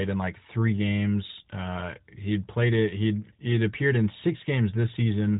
in like three games. Uh, he'd played it. He'd he'd appeared in six games this season,